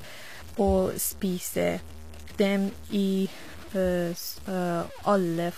å spise dem i s alle